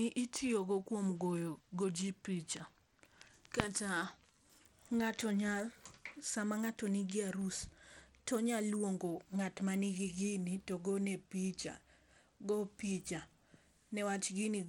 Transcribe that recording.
itiyo go kuom goyo go jii picha, kata ng'ato nya sama ng'ato nigi arus tonya luongo ng'at ma nigi gini to gone picha go picha newach gini